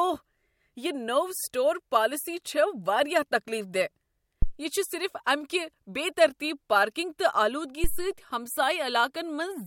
یہ نوٚو store policy چھےٚ واریاہ تکلیف دہ۔ یہ چھ صرف امکہ بے ترتیب پارکنگ تہٕ آلودگی سۭتۍ ہمسایہ علاقن منٛز